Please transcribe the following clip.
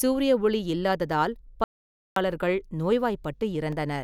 சூரிய ஒளி இல்லாததால், தொழிலாளர்கள் நோய்வாய்ப்பட்டு இறந்தனர்.